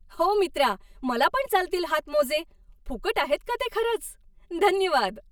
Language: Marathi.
हो मित्रा, मला पण चालतील हातमोजे. फुकट आहेत का ते खरंच? धन्यवाद!